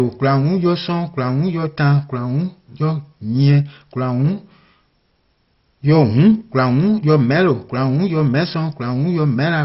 :due'. :kwlaa :mm' 'yor 'sororn', :kwlaa :mm' 'yor taan, :kwlaa :mm' 'yor :meheh'lo:, :kwlaa :mm' 'yor :meheh 'sorn, :kwlaa :mm' 'yor :meheh'na,